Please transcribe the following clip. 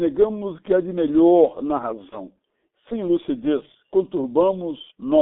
negamos o que há de melhor na razão. Sem lucidez, conturbamos nosso